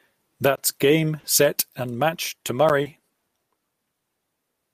That's Game Set and Match to Murray